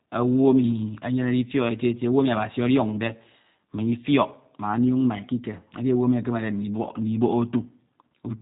own. Enu enyenede itiọk eti eti, owu emi Abasi odionde ma itwk, ma ọñiọñ ma ikike. Owu ekenude ndibok etu Uto